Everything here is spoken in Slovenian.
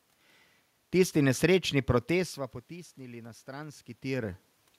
Tisti nesrečni protest sva potisnili na stranski tir.